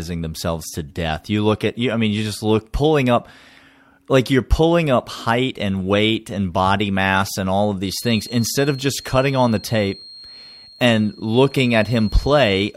themselves to death. You look at you I mean you just look pulling up like you're pulling up height and weight and body mass and all of these things instead of just cutting on the tape and looking at him play